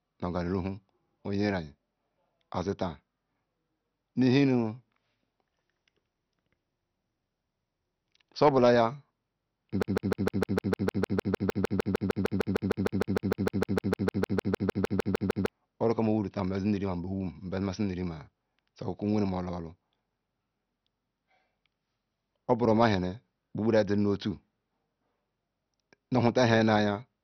bude onyerrya thi nu su thula yı em ora ka mu besi masi nu iriemema su obure ki nwenere bu dola oburu oma hele buburi ziri nu atu na huta elu ahaya